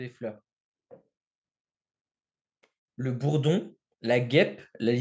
des fleurs? Le bourdon, la guêpe, la